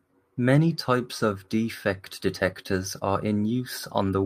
Many types of defect detectors are in use on the